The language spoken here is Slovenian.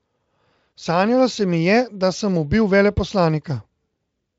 Sanjalo se mi je, da sem ubil veleposlanika.